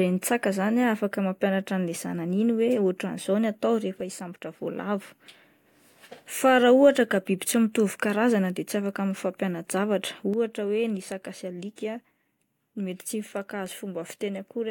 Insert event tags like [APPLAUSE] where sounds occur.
renin-tsaka zany ah afaka mampianatra an'le zanany iny hoe ohatran'izao no atao rehefa isambotra voalavo, [NOISE] fa raha ohatra ka biby tsy mitovy karazana dia tsy afaka mifampiana-javatra ohatra hoe ny saka sy alika mety tsy mifankahazo fomba fiteny akory